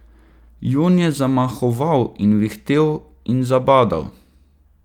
Jon je zamahoval in vihtel in zabadal.